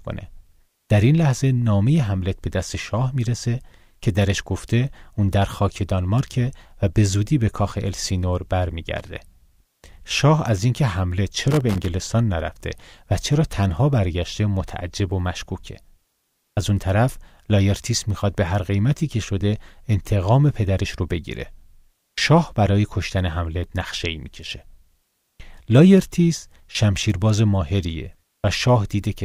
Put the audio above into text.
کنه. در این لحظه نامه حملت به دست شاه میرسه که درش گفته اون در خاک دانمارک و به زودی به کاخ السینور برمیگرده. شاه از اینکه حمله چرا به انگلستان نرفته و چرا تنها برگشته متعجب و مشکوکه. از اون طرف لایرتیس میخواد به هر قیمتی که شده انتقام پدرش رو بگیره. شاه برای کشتن حملت نقشه ای میکشه. لایرتیس شمشیرباز ماهریه و شاه دیده که